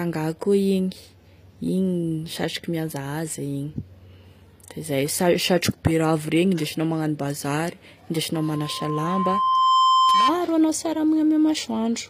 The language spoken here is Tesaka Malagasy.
rangaha koa igny, igny satroky mihazahaza igny, da izay sa satroky be ravy regny indesinao manao bazary, indesinao manasa lamba, miaro anao sara ame gn'ame masoandro.